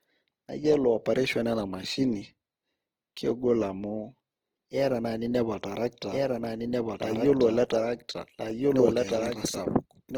iyiolo operation enamashini kegol amu keya naaji ninepu oltarakita naa iyiolo eletarakita naa keyieu eilata sapuk